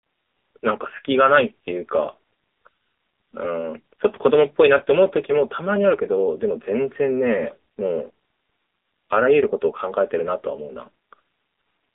なんか隙がないっていうか、うん、ちょっと子供っぽいなって思う時もたまにあるけど、でも全然ね、もう、あらゆることを考えてるなとは思うな。